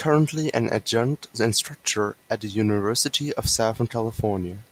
currently an adjunct instructor at the University of Southern California.